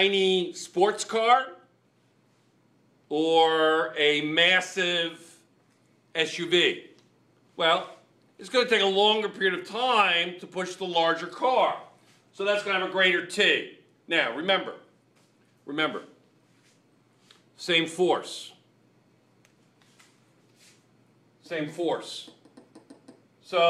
tiny sports car or a massive SUV? Well, it's going to take a longer period of time to push the larger car. So that's going to have a greater T. Now, remember, remember, same force same force.